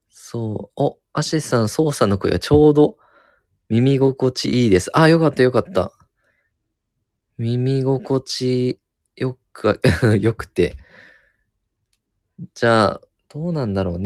そう。お、アシスさん、操作の声はちょうど耳心地いいです。あ、よかったよかった。耳心地よく、よくて、じゃあ、どうなんだろう